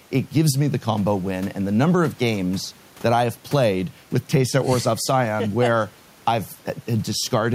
It gives me the combo win. And the number of games that I have played with Teysa Orzhov Scion where I've uh, uh, discarded